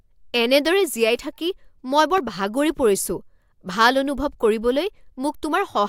এনেদৰে জীয়াই থাকি মই বৰ ভাগৰি পৰিছোঁ! ভাল অনুভৱ কৰিবলৈ মোক তোমাৰ